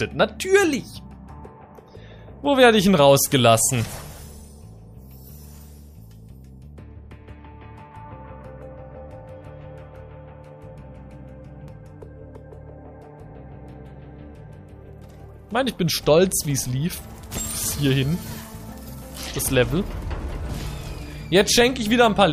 Natürlich. Wo werde ich ihn rausgelassen? Ich meine, ich bin stolz, wie es lief. Bis hierhin. Das Level. Jetzt schenke ich wieder ein paar